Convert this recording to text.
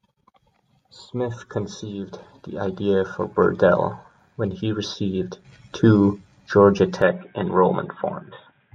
Smith conceived the idea for Burdell when he received two Georgia Tech enrollment forms.